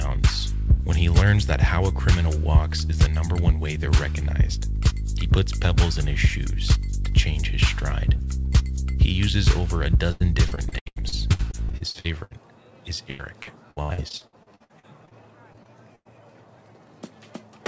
pounds. When he learns that how a criminal walks is the number one way they're recognized, he puts pebbles in his shoes to change his stride. He uses over a dozen different names. His favorite is Eric Weiss.